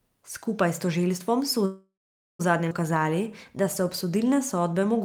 Skupaj s tožilstvom so v zadnjem dokazali, da so obsodilne sodbe